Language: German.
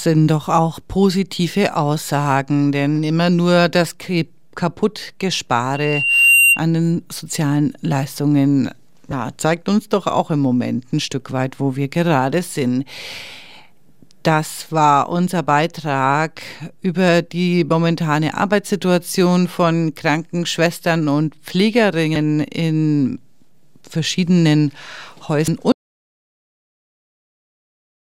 sind doch auch positive Aussagen, denn immer nur das Kaputtgespare an den sozialen Leistungen ja, zeigt uns doch auch im Moment ein Stück weit, wo wir gerade sind. Das war unser Beitrag über die momentane Arbeitssituation von Krankenschwestern und Pflegerinnen in verschiedenen Häusern und